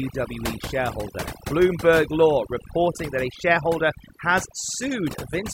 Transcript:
WWE shareholder. Bloomberg Law reporting that a shareholder has sued Vince